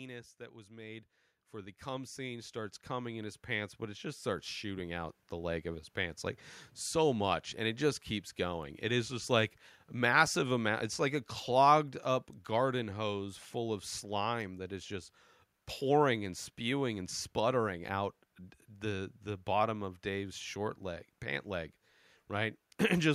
penis that was made for the cum scene starts coming in his pants, but it just starts shooting out the leg of his pants like so much, and it just keeps going. It is just like massive amount. It's like a clogged up garden hose full of slime that is just pouring and spewing and sputtering out the the bottom of Dave's short leg pant leg, right? just